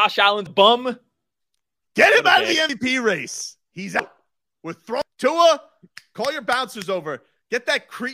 Josh Allen's bum. Get him out of the MVP race. He's out. We're throwing Tua Call your bouncers over. Get that cretin